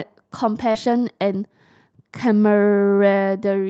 compassion and camaraderie